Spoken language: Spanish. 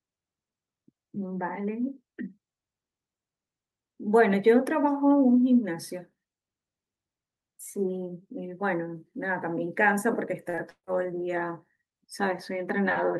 Vale. Bueno, yo trabajo en un gimnasio. Sí, y bueno, nada, también cansa porque estar todo el día, ¿sabes? Soy entrenadora